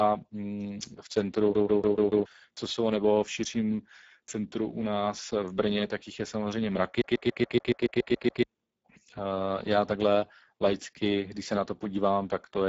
mm, v centru, co jsou, nebo v širším centru u nás v Brně, tak jich je samozřejmě mraky. já takhle laicky, když se na to podívám, tak to